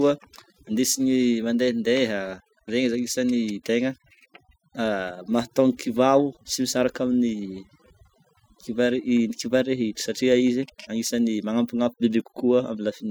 koa indesiny mandendeha zegny zany anisany tegna mahatonga kivà ô tsy misaraka amin'ny kivà rehetra satria izy anisany magnampinampy bebe kokoa aminy lafin'ny